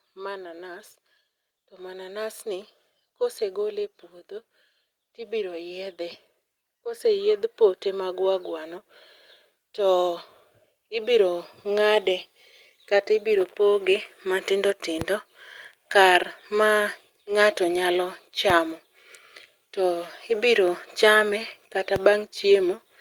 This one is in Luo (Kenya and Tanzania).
mananas. Mananasni kosegole e puodho tibiro yiedhe. Koseyiedh pote magwar gwar no to ibiro ng'ade kata ibiro poge matindo tindo kar ma ng'ato nyalo chamo. To ibiro chame kata bang' chiemo.